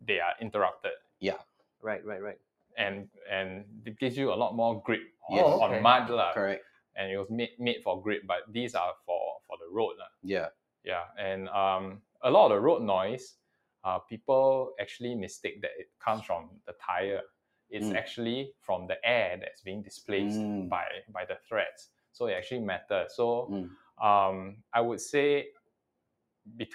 they are interrupted. Yeah. Right, right, right. And and it gives you a lot more grip on, yes. on okay. mud. La. Correct. And it was made, made for grip, but these are for, for the road. La. Yeah. Yeah, and um, a lot of the road noise uh, people actually mistake that it comes from the tire. It's mm. actually from the air that's being displaced mm. by, by the threads. So it actually matters. So mm. um, I would say